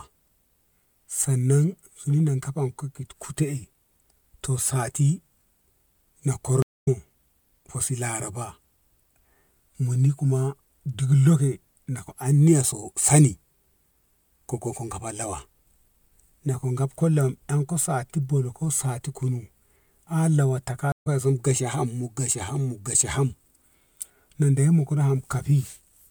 sannan zulnan kafan kute`e to sati na korno hoti laraba muni kuma duklake loko an niya so sani ko go ka fa lawan na ko gafko lam anko sati bolo ko sati kunu ah lawa taka kaiso mu gashe ham mu gashe ham no dei muko ham kafi